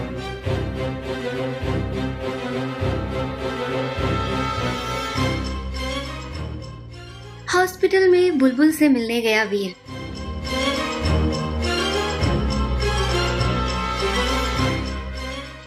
hospital में बुलबुल से मिलने गया वीर